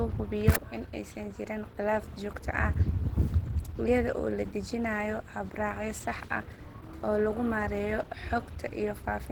hubiyo in aysan jirin khilaaf joogto ah iyada oo la dejinayo habraacyo sax ah oo lagu maareeyo xogta iyo faafinta